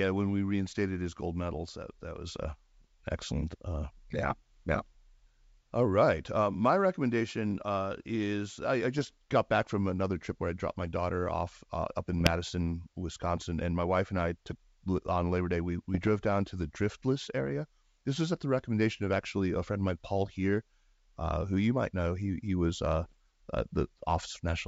Yeah, when we reinstated his gold medals, that that was uh, excellent. Uh, yeah, yeah. All right. Uh, my recommendation uh, is I, I, just got back from another trip where I dropped my daughter off uh, up in Madison, Wisconsin, and my wife and I took on Labor Day. We we drove down to the Driftless area. This was at the recommendation of actually a friend of mine, Paul Heer, uh, who you might know. He he was uh, uh, the Office of National